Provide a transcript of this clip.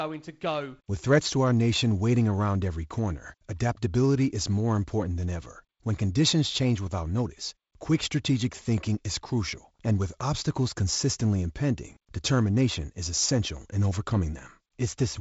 going to go. With threats to our nation waiting around every corner, adaptability is more important than ever. When conditions change without notice, quick strategic thinking is crucial, and with obstacles consistently impending, determination is essential in overcoming them. It's this